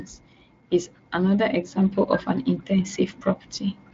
is another example of an intensive property.